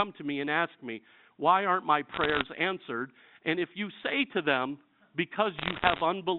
come to me and ask me, Why aren't my prayers answered? And if you say to them, Because you have